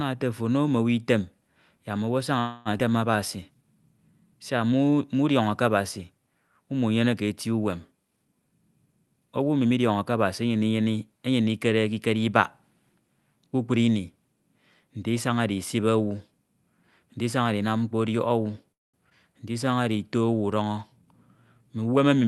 ete ofo ono mmowu item yak mmowu asaña k’item Abasi siak mudiọñọke Abasi, umunyeke eti uwem, iwu emi midiọnọke Abasi enyem ndikere ekikere Ibak kpukpru Ini nte Isañade isibe owu nte Isañade Inam mkpo ọdiọk owu. nte Isañade Ito owu udọñọ, mm’uwem emi